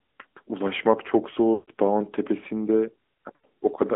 ulaşmak çok zor. Dağın tepesinde o kadar